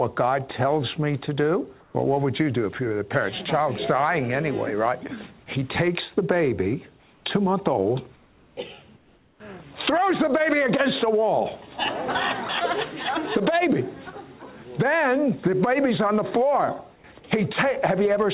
what God tells me to do?" Well, what would you do if you were the parents? Child's dying anyway, right? He takes the baby, two month old, throws the baby against the wall. the baby. Then the baby's on the floor. He ta- have you ever